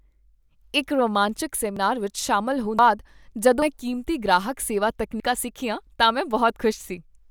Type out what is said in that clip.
ਇੱਕ ਰੋਮਾਂਚਕ ਸੈਮੀਨਾਰ ਵਿੱਚ ਸ਼ਾਮਲ ਹੋਣ ਬਾਅਦ, ਜਦੋਂ ਮੈਂ ਕੀਮਤੀ ਗ੍ਰਾਹਕ ਸੇਵਾ ਤਕਨੀਕਾਂ ਸਿੱਖੀਆਂ ਤਾਂ ਮੈਂ ਬਹੁਤ ਖੁਸ਼ ਸੀ।